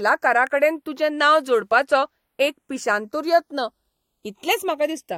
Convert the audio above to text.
कलाकाराकडेन तुजें नांव जोडपाचो एक पिशांतूर यत्न, इतलेंच म्हाका दिसता.